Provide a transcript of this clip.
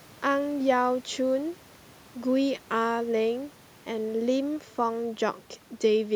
Ang Yau Choon Gwee Ah Leng and Lim Fong Jock David